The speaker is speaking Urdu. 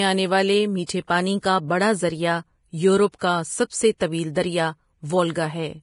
آنے والے میٹھے پانی کا بڑا ذریعہ یورپ کا سب سے طویل دریا وولگا ہے ۔